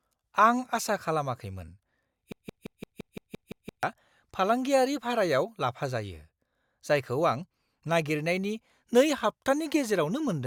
आं आसा खालामाखैमोन, फालांगियारि भारायाव लाफाजायो, जायखौ आं नागिरनायनि नै हाब्थानि गेजेरावनो